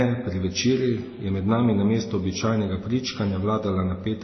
pri večerji, je med nami namesto običajnega pričkanja vladala napeta